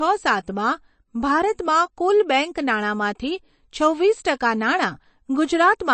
છ સાતમાં, ભારતમાં કુલ બેંક નાણાંમાંથી છવ્વીસ ટકા નાણાં ગુજરાતમાં